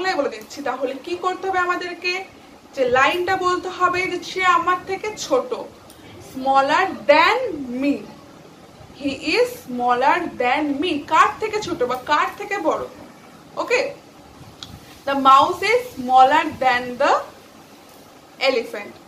বলে দিচ্ছি তাহলে কি করতে হবে আমাদেরকে যে লাইনটা বলতে হবে যে সে আমার থেকে ছোট smaller then me he is smaller than me কার থেকে ছোট বা কার থেকে বড় okay the mouse is smaller then the elephant